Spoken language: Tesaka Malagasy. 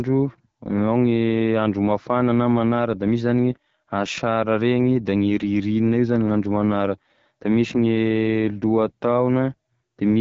ao gne andro mafana na magnara, da misy zany asara reny da gne rirignina io zany gn'andro magnara, da misy gne lohataona, da misy